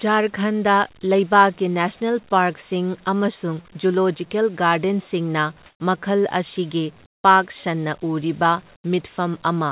ꯓꯥꯔꯈꯟꯗ ꯂꯩꯕꯥꯛꯀꯤ ꯅꯦꯁꯅꯦꯜ ꯄꯥꯔꯛꯁꯤꯡ ꯑꯃꯁꯨꯡ ꯖꯨꯂꯣꯖꯤꯀꯦꯜ ꯒꯥꯔꯗꯦꯟꯁꯤꯡꯅ ꯃꯈꯜ ꯑꯁꯤꯒꯤ ꯄꯥꯛ ꯁꯟꯅ ꯎꯔꯤꯕ ꯃꯤꯠꯐꯝ ꯑꯃ